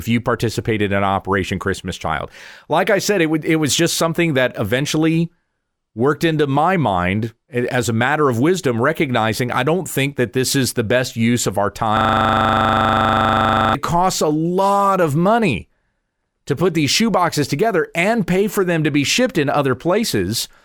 you participated in Operation Christmas Child. Like I said, it would. it was just something that eventually worked into my mind as a matter of wisdom, recognizing I don't think that this is the best use of our time It costs a lot of money to put these shoe boxes together and pay for them to be shipped in other places.